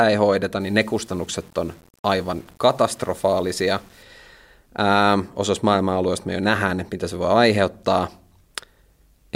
ei hoideta, niin ne kustannukset on aivan katastrofaalisia. Ää, osassa maailma-alueesta me jo nähdään, mitä se voi aiheuttaa.